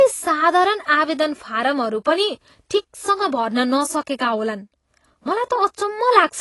साधराण आवेदन फारमहरू पनि ठिकसँग भर्न नसकेका होलान्? मलाई त अचम्म लाग्छ।